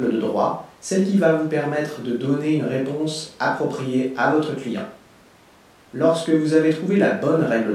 de droit, celle qui va vous permettre de donner une réponse appropriée à votre client. Lorsque vous avez trouvé la bonne règle